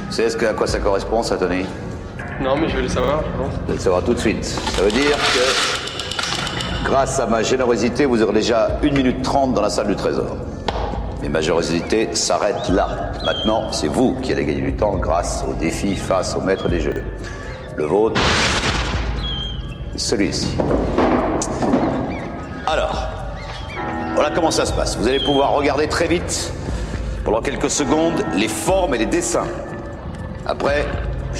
Vous savez à quoi ça correspond, ça, Tony Non, mais je vais le savoir, je Vous allez le savoir tout de suite. Ça veut dire que, grâce à ma générosité, vous aurez déjà 1 minute 30 dans la salle du trésor. Mais ma générosité s'arrête là. Maintenant, c'est vous qui allez gagner du temps grâce au défi face au maître des jeux. Le vôtre, celui-ci. Alors, voilà comment ça se passe. Vous allez pouvoir regarder très vite pendant quelques secondes, les formes et les dessins. Après, je